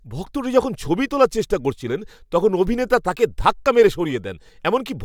ভক্তটি যখন ছবি তোলার চেষ্টা করছিলেন, তখন অভিনেতা তাঁকে ধাক্কা মেরে সরিয়ে দেন। এমনকি,